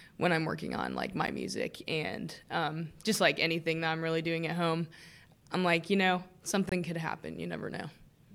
when I'm working on like my music and um, just like anything that I'm really doing at home. I'm like, you know, something could happen. You never know.